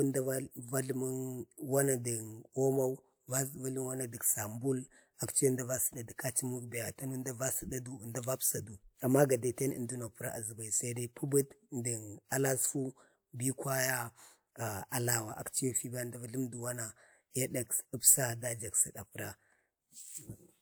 va jləmən wana dək omon, ʒmda va jləmə dək sambul. akchine əmda va sədadu kachimo. tanu əmda va səda du va əpsadu, amma gadeten əmdo pəra aʒubai sai pəbət də alasfu bi kwaya, ah dawo. akchiyau fi əmda va jləmu də wana yadak əpsa dajak səda pəra